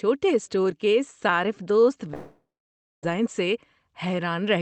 چھوٹے اسٹور کے صارف دوست ڈیزائن سے حیران رہ